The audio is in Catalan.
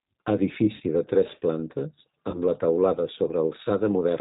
Edifici de tres plantes amb la teulada sobrealçada